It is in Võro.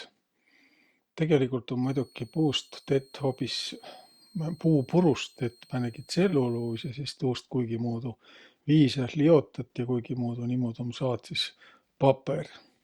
Tegeligult um muidoki puust tett, hoobis, puupurust tett, määnegi tselluluus ja sis tuust kuigimuudu, vii seeh liotõt ja kuigimuudu niimuudu um saad sis papõr.